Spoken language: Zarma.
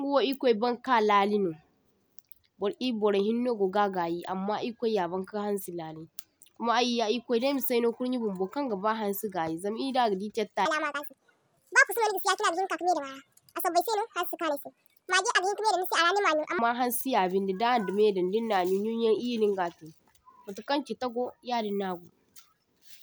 ingawo irkwai ban ka lali no, bar ibarai hinna no goga gayi amma irkwai ya banka hansi lali. Kuma ayya irkwai dai masai no kurnye bumbo kaŋ gaba hansi gayi zan ida gadi char tali a maga se, ba kusuno ni gisi ya chine aga hinka me daŋ ara, a sobbai seno hansi si kano aise, mage aga hinka me dan nise ara nima yuŋ amma hansi ya binde da’ana me daŋ dinna yun yunyaŋ iyye nigga yuŋ matakaŋ chitta go yadin nago.